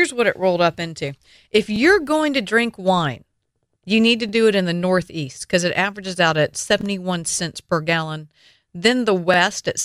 what it rolled up into. If you're going to drink wine, you need to do it in the Northeast because it averages out at 71 cents per gallon. Then the West at